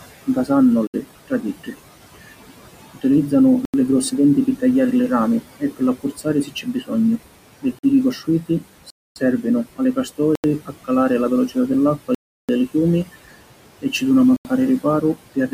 ncasànnuli tra di iddi. Utilìzzanu li grossi denti pi tagghiari li rami e pi l’accurzari si c’è bisognu. Li dighi costruiti sèrvinu a li castori a calari la velocità di l’acqua di lu ciumi e ci duna macari riparu pi arripusàrisi.